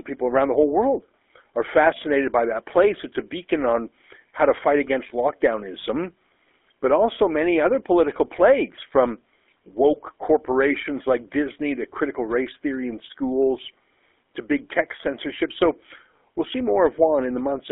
people around the whole world are fascinated by that place. It's a beacon on how to fight against lockdownism, but also many other political plagues from woke corporations like Disney to critical race theory in schools to big tech censorship. So we'll see more of Juan in the months